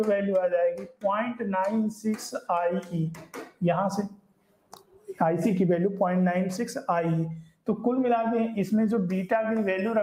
value आ जाएगी point nine six I E यहाँ से आई की value point nine six I तो कुल मिला के इसमें जो बीटा की वैल्यू